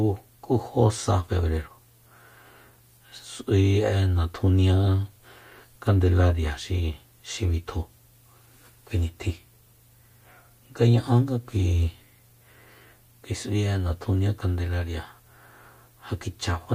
ku jo sa febrero s'ui'e natjunia kandelaria xi- xi bitju kui nitjin nga ña'anga k'ui- kui s'ui'e natjunia kandelaria ja kicha